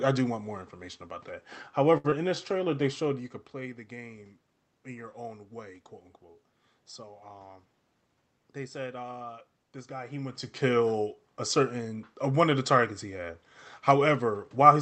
I, do want more information about that. However, in this trailer, they showed you could play the game in your own way, quote unquote. So um, they said uh, this guy he went to kill a certain uh, one of the targets he had. However, while he's